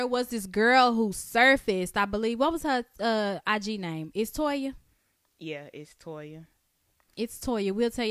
was this girl who surfaced, I believe. What was her uh, IG name? It's Toya. Yeah, it's Toya. It's Toya. We'll tell